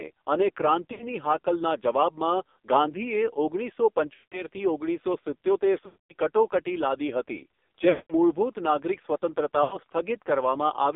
અને ક્રાંતિની હાકલના જવાબમાં, ગાંધીએ ઓગણીસસો પંચોતેરથી ઓગણીસો સિત્યોતેર કટોકટી લાદી હતી, મૂળભૂત નાગરિક સ્વતંત્રતાઓ સ્થગિત કરવામાં આવી